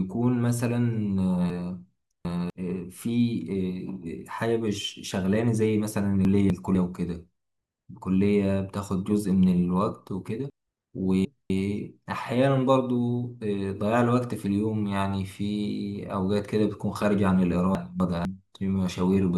يكون مثلا آه، آه، في آه، حاجة مش شغلانة زي مثلا الكلية وكده الكلية بتاخد جزء من الوقت وكده وأحيانا برضو آه، ضياع الوقت في اليوم يعني في أوقات كده بتكون خارجة عن الإرادة يعني في مشاوير